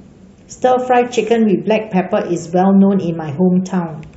stir Fry Chicken with Black Pepper is well known in my hometown